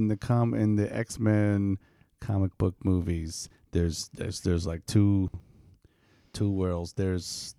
the com in the X Men comic book movies. There's there's there's like two two worlds. There's